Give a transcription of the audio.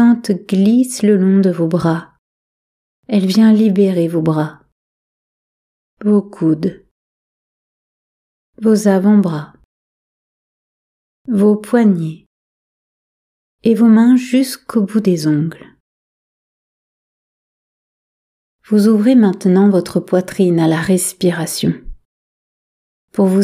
détente glisse le long de vos bras. Elle vient libérer vos bras, vos coudes, vos avant-bras, vos poignets et vos mains jusqu'au bout des ongles. Vous ouvrez maintenant votre poitrine à la respiration. Pour vous